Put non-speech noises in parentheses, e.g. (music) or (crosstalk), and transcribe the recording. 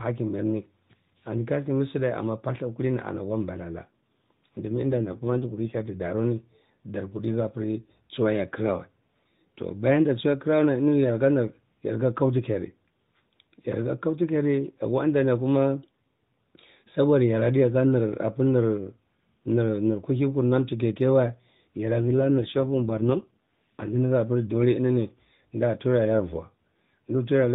hakimir ni anti hakimi sideh amma palblu kubar ani akwa balala dumin inda nan ti kuti henti daruni tar kiti hapir tsodi aya taraweh toh bayan da tse-aya kraweh, enini yaraka nir kwauti kari, yaraka kwaulikari akwa indanar kuma (hesitation) seboda yaradiya ka nir apir nir nir nir kuhi kur nam chikakkeh wa, yara wanir shehu borno antindi hapir dole enini nda layar vua, ndi tura